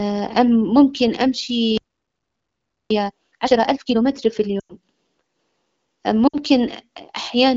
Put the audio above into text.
أم- ممكن أمشي عشرة ألف كيلو متر في اليوم، ممكن أحيانا